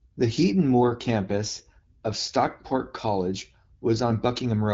The Heaton Moor campus of Stockport College was on Buckingham